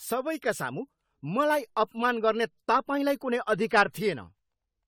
सबैका सामु मलाई अपमान गर्ने तपाईँलाई कुनै अधिकार थिएन।